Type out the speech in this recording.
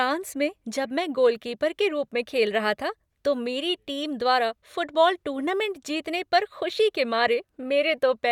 France में जब मैं गोलकीपर के रूप में खेल रहा था तो मेरी टीम द्वारा फुटबॉल टूर्नामेंट जीतने पर, खुशी के मारे मेरे तो पैर